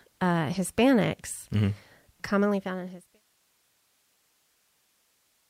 uh, Hispanics, mm-hmm. commonly found in Hispanics, and it's because they